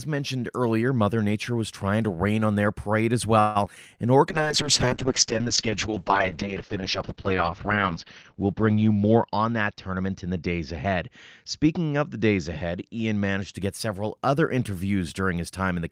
mentioned earlier, Mother Nature was trying to rain on their parade as well, and organizers had to extend the schedule by a day to finish up the playoff rounds. We'll bring you more on that tournament in the days ahead. Speaking of the days ahead, Ian managed to get several other interviews during his time in the